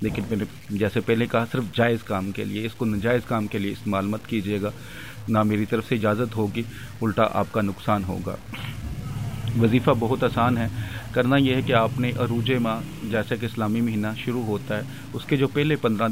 लेकिन हाँ। मैंने जैसे पहले कहा सिर्फ जायज़ काम के लिए इसको नाजायज़ काम के लिए इस्तेमाल मत कीजिएगा ना मेरी तरफ़ से इजाज़त होगी उल्टा आपका नुकसान होगा वजीफ़ा बहुत आसान है करना यह है कि आपने अरूज माह जैसा कि इस्लामी महीना शुरू होता है उसके जो पहले पंद्रह